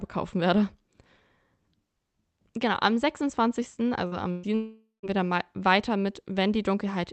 kaufen werde. Genau, am 26., also am Dienstag, wir dann weiter mit Wenn die Dunkelheit